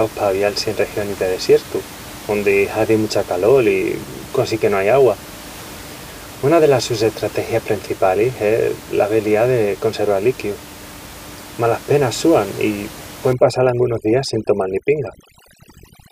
pa avial-si en regionis de desiertu, ondi hazi mucha calol i quasi que no ai agua. Una delas sus estrategias prencipalis es l'abeliá de conserval liquius: malaspenas súan i puein passal angunus días sin tomal ni pinga.